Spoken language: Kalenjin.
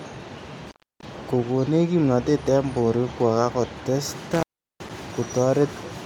kokonech kimnatet en borwekyok ak kotestai kotoret